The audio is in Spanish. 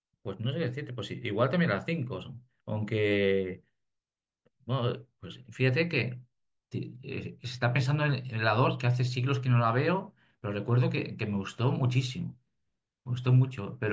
pues no sé qué decirte, pues igual también las cinco, son. aunque, bueno, pues fíjate que ti- eh, se está pensando en, en la dos, que hace siglos que no la veo, pero recuerdo que, que me gustó muchísimo, me gustó mucho,